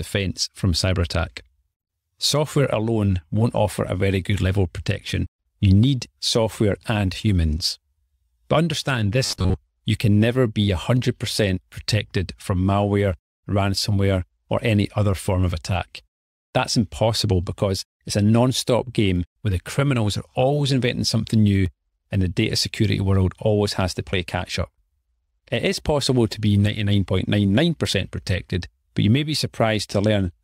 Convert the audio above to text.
defense from cyber attack. Software alone won't offer a very good level of protection. You need software and humans. But understand this though, you can never be 100% protected from malware, ransomware, or any other form of attack. That's impossible because it's a non stop game where the criminals are always inventing something new and the data security world always has to play catch up. It is possible to be 99.99% protected, but you may be surprised to learn